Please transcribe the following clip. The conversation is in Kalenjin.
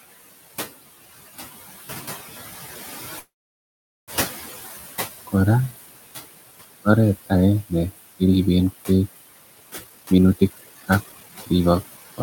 bek en chakchinet kora oret age nekiriben bek minutik akoriak